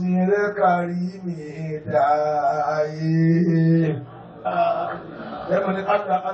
ẹlẹ́kàárí mi dáa ayé. Ẹ̀mọ̀ ni Allah